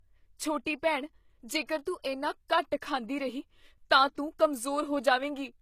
ਛੋਟੀ ਭੈਣ, ਜੇਕਰ ਤੂੰ ਇੰਨਾ ਘੱਟ ਖਾਂਦੀ ਰਹੀ ਤਾਂ ਤੂੰ ਕਮਜ਼ੋਰ ਹੋ ਜਾਵੇਂਗੀ ।